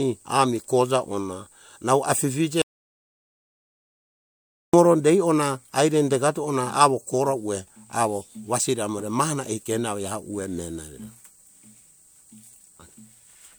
ami jikoja ona, nau afifije umoro dei ona haire dekato ona awo kora ue awo wasiri amore maha na ekena awo eha ue mena evira.